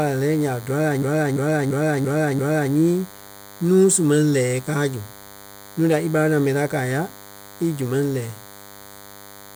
lɛ́lɛɛ nya ɓa dua láa nyii núu su mɛni lɛ́ɛ káa zu. Núu da ímarâa nuu da a mɛni ta kɛ́ a ya í zu-mɛni lɛɛ.